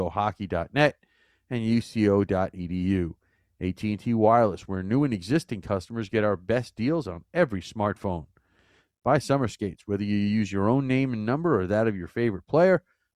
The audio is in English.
ucohockey.net and uco.edu. AT&T Wireless, where new and existing customers get our best deals on every smartphone. Buy summer skates, whether you use your own name and number or that of your favorite player –